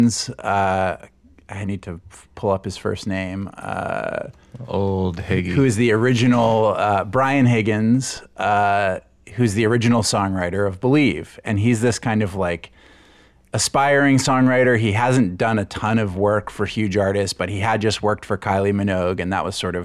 Uh, I need to pull up his first name. Uh, Old Higgy. Who is the original, uh, Brian Higgins, uh, who's the original songwriter of Believe. And he's this kind of like aspiring songwriter. He hasn't done a ton of work for huge artists, but he had just worked for Kylie Minogue, and that was sort of